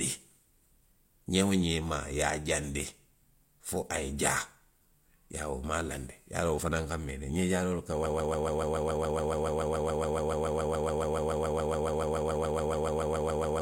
jaandi fo a ye jaa. ye a wo maa laandi. I ye a loŋ. i ye a loŋ wo fanaŋ ka mee le. ňee jaaroolu ka waati koo